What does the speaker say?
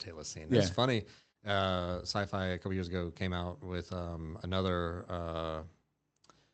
Talos scene. It's funny uh, sci-fi a couple years ago came out with um, another uh,